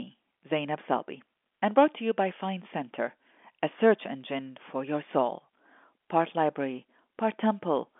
me, Zainab Salbi, and brought to you by Find Center, a search engine for your soul. Part library, part temple,